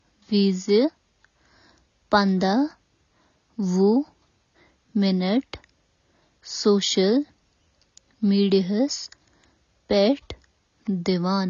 تہٕ ترٛووُہہ منٹ گُزاران۔ یہٕ چُھ یومیہ آن لائن سرگرمین ہنٛد اوسط. پانٛژترٕہ, فیصد حصہٕ تھاوان۔